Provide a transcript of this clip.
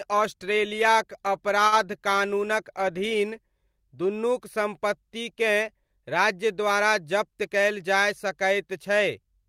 ऑस्ट्रेलियाक अपराध कानूनक अधीन, दुनुक सम्पत्तिकेँ राज्य द्वारा जप्त कयल जाय सकैत छै।